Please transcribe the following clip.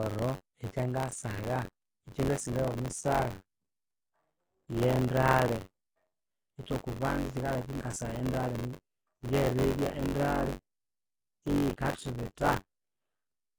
ekya ngasagha, ekyangasinayo erisagha ye ndali, ekyokubanza ekikikaleka ingasagha endali ryeribya endali iyikathibitha